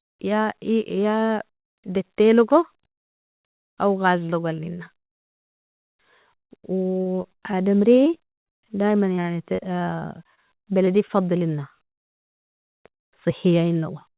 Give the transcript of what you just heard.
ya datilogo aow gazlogo alina adamri daiman yani beledi fadelilina sahiainogo.